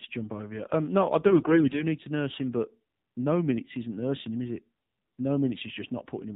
to jump over you. Um, no, I do agree. We do need to nurse him, but no minutes isn't nursing him, is it? No minutes is just not putting him